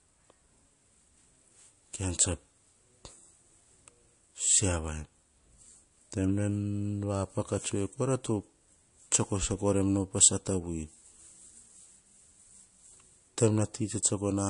kean tsa siava em. Taim nan vapaka tsoe kora to tsiako sako raim nao pa sata vui. Taim na ti tsetsako